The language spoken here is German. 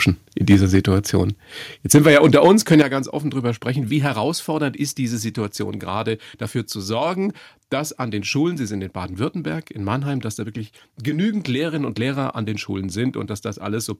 in dieser Situation. Jetzt sind wir ja unter uns, können ja ganz offen drüber sprechen, wie herausfordernd ist diese Situation gerade, dafür zu sorgen, dass an den Schulen, Sie sind in Baden-Württemberg, in Mannheim, dass da wirklich genügend Lehrerinnen und Lehrer an den Schulen sind und dass das alles so